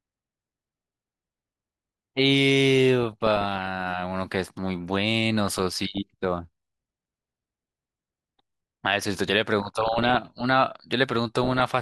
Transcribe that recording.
Epa, uno que es muy bueno, Sosito. A ver, Sosito, yo le pregunto una, una, yo le pregunto una